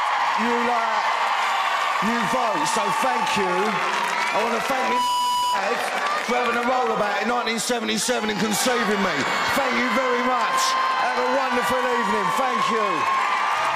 You like, you vote, so thank you. I want to thank my mum and dad for having a rollabout in 1977 and conceiving me. Thank you very much. Have a wonderful evening. Thank you.